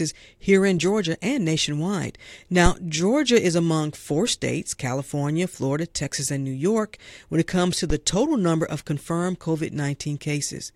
here in Georgia and nationwide. Now, Georgia is among four states California, Florida, Texas, and New York when it comes to the total number of confirmed COVID 19 cases.